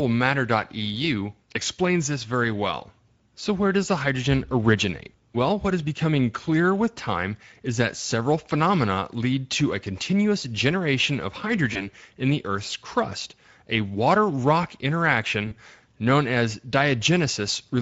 RenewableMatter.eu explains this very well. So, where does the hydrogen originate? Well, what is becoming clearer with time is that several phenomena lead to a continuous generation of hydrogen in the Earth's crust, a water rock interaction known as diagenesis